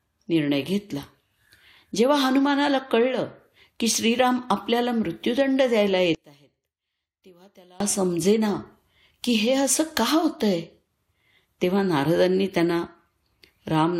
निर्णय घेतला जेव्हा हनुमानाला कळलं की श्रीराम आपल्याला मृत्यूदंड द्यायला येत आहेत तेव्हा त्याला समजेना की हे असं का होतंय तेव्हा नारदांनी त्यांना